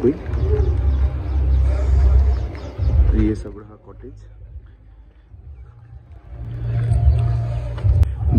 कोई तो ये सब रहा कॉटेज